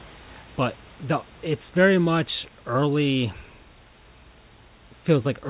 but the it's very much early. Feels like